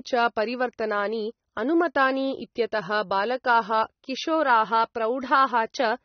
च परिवर्तनानि अनुमतानि इत्यतः बालकाः, किशोराः, प्रौढाः च